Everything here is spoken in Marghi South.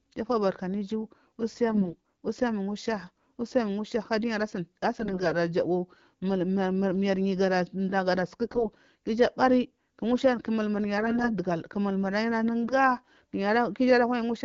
Iju afubarka anu iju usim usim ngusha sog dunayi har dunayi ari asugasi jau miyaryi gara sukeka ku iju anayi ngusha nanaga